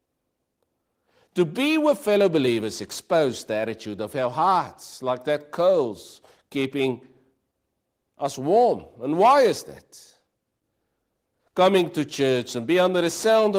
To be with fellow believers exposes the attitude of our hearts, like that coals keeping us warm. And why is that? Coming to church and be under the sound